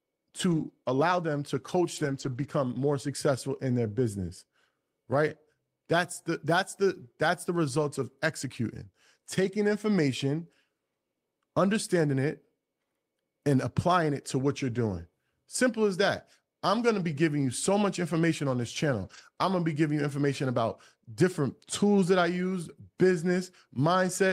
to allow them to coach them to become more successful in their business. Right? That's the that's the that's the results of executing. Taking information, understanding it and applying it to what you're doing. Simple as that. I'm going to be giving you so much information on this channel. I'm going to be giving you information about different tools that I use, business, mindset,